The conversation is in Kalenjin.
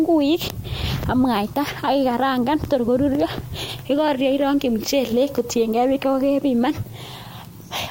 ak mwaita ak ikarang'an tor korurio, yekorurio irong'yi muchelek kotieng'e beek chekokebiman ,